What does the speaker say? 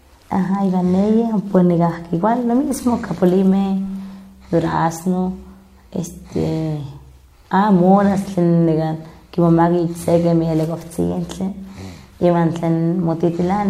iwan ompa ne yeh igual lo mismo n kapolimeh, durazno, este ah moras tlen kimomawa ich se kemih ilikuawtzintli, iwan tlen motitilana